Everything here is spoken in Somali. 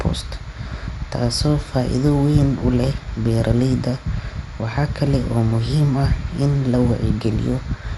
compost, taasoo faa’iido weyn u leh beeralayda. Waxa kale oo muhiim ah in la wacyigeliyo